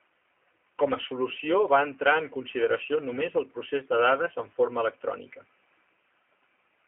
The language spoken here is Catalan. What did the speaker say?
Com a solució va entrar en consideració només el procés de dades en forma electrònica.